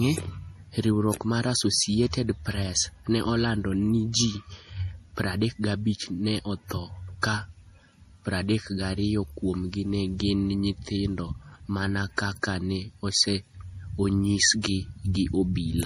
riwruok mar Associated Press ne olando ni ji 35 ne otho, ka 32 kuomgi ne gin nyithindo, mana kaka ne onyisgi gi obila.